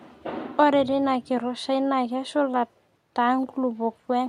Ore teina kirrushai naa keshula taa nkulupuok we